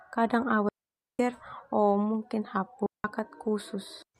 Kadang au berpikir oh mungkin hapu bakat khusus.